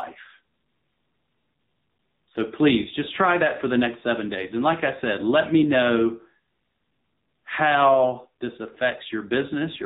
life? So please just try that for the next seven days. And like I said, let me know how this affects your business, your